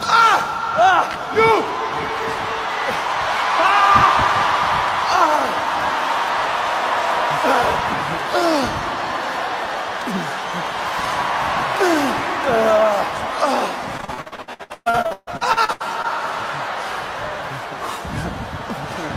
You!